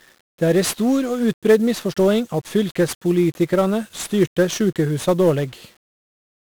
Det er ei stor og utbreidd misforståing at fylkespolitikarane styrde sjukehusa dårleg.